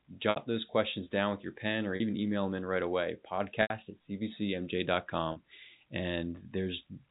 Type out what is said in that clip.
jot those questions down with your pen, or even email them in right away. Podcast at cbcmj.com, and there's